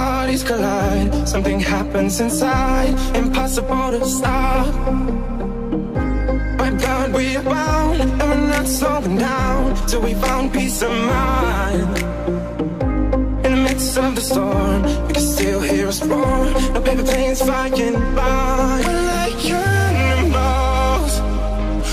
bodies collide, something happens inside Impossible to stop My God, we are bound And we're not slowing down Till we found peace of mind midst of the storm You can still hear us roar No paper planes flying by